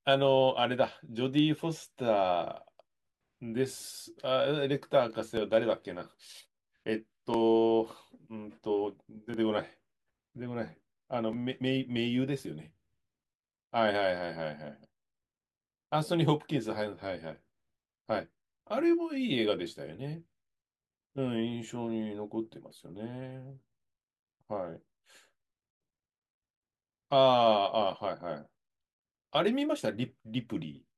あの、あれだ。ジョディ・フォスターです。あ、レクター博士は誰だっけな。えっと、うんと、出てこない。出てこない。あの、め、め、名優ですよね。はいはいはいはいはい。アンソニー・ホプキンス、はいはいはい。はい。あれもいい映画でしたよね。うん、印象に残ってますよね。はい。ああ、ああ、はいはい。あれ見ましたリ、リプリー。